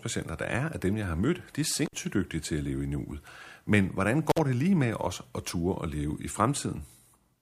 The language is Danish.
der er, af dem, jeg har mødt, de er sindssygt dygtige til at leve i nuet. Men hvordan går det lige med os at ture og leve i fremtiden?